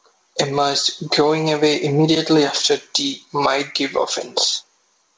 Emma's going away immediately after tea might give offence.